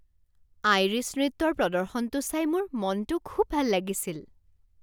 Irish নৃত্যৰ প্ৰদৰ্শনটো চাই মোৰ মনটো খুব ভাল লাগিছিল।